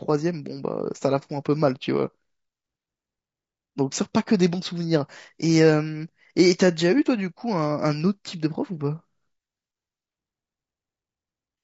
troisième, bon, bah, ça la fout un peu mal, tu vois. Donc, ça, pas que des bons souvenirs. Et euh, et t'as déjà eu, toi, du coup, un, un autre type de prof ou pas?